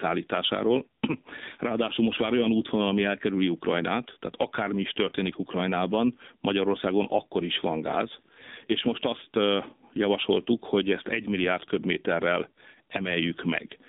szállításáról. Ráadásul most már olyan útvonal, ami elkerüli Ukrajnát, tehát akármi is történik Ukrajnában, Magyarországon akkor is van gáz. És most azt javasoltuk, hogy ezt 1 milliárd köbméterrel emeljük meg.